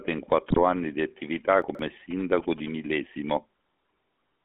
in quattro anni di attività come Sindaco di Millesimo.